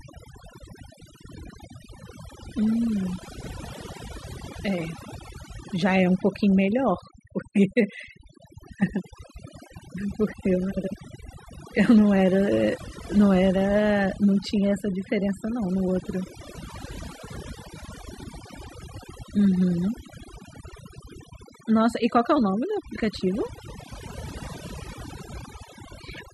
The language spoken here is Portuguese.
Hum. É, já é um pouquinho melhor, porque, porque eu não Eu não era, não era, não tinha essa diferença não no outro. Uhum. Nossa, e qual que é o nome do aplicativo?